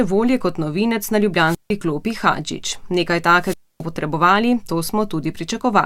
volje kot novinec na ljubljanski klopi Hadžič: "Nekaj takega potrebovali, to smo tudi pričakovali.